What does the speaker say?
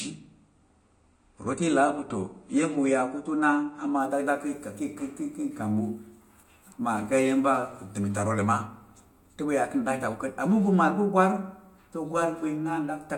Uro te i là á ɓu pa̱ to, iya̱m va̱ uya ko ka̱ te una ama dakdak k- ki- ki nkam ɓu a mo dakdak ka̱ iya̱m va̱ ntəm itarok ɗom a te ɓu ya ka̱ ɗaktak ro ko ka̱t. "Amma" uga u mal ko o gwar, te o gwar ɓu i na nɗaktak